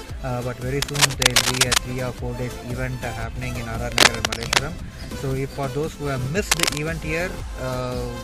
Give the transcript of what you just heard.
Uh, but very soon there will be a three or four days event uh, happening in RR Nagar and Malleshwaram. So if for those who have missed the event here, uh,